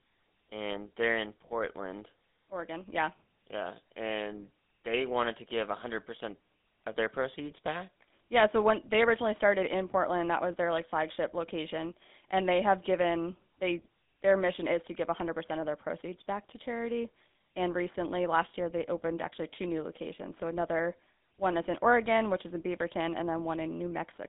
and they're in Portland, Oregon. Yeah. Yeah, and they wanted to give 100% of their proceeds back. Yeah, so when they originally started in Portland, that was their like flagship location, and they have given they their mission is to give 100% of their proceeds back to charity. And recently, last year, they opened actually two new locations. So another one that's in Oregon, which is in Beaverton, and then one in New Mexico.